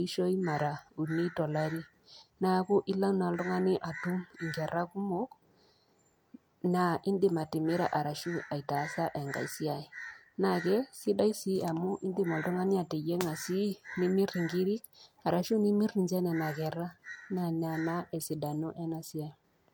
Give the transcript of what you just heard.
atoishoyu mara uni tolari neaku ilo na oltung'ani atum inkera kumok, na indim atimira naa aitaasa engai siai. Naake sidai sii amu indim oltung'ani ateyeng'a sii nimir inkiri ashu nimir ninye nena kera. Naa ina naa esidano eina siai.